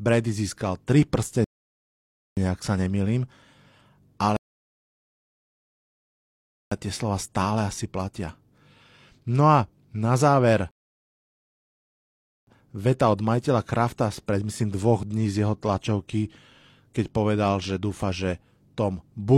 Brady získal 3 prstenia, ak sa nemilím, ale tie slova stále asi platia. No a na záver veta od majiteľa Krafta spred myslím dvoch dní z jeho tlačovky, keď povedal, že dúfa, že Tom buď